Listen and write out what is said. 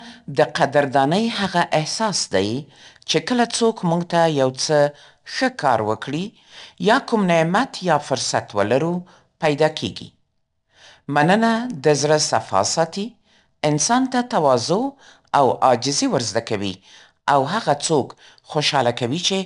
د قدردانۍ هغه احساس دی، چې کله څوک موږ ته یو څه ښه کار وکړي، یا کوم نعمت یا فرصت ولرو، پیدا کېږي. مننه د زړه صفا ساتي، انسان ته تواضع او عاجزي ورزده کوي او هغه څوک خوشحاله کوي چې